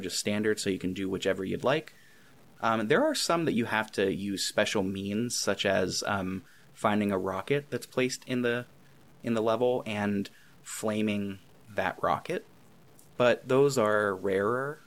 just standard, so you can do whichever you'd like. Um, there are some that you have to use special means, such as um, finding a rocket that's placed in the in the level and flaming that rocket. But those are rarer